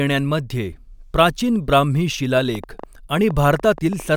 लेण्यांमध्ये प्राचीन ब्राह्मी शिलालेख आणि भारतातील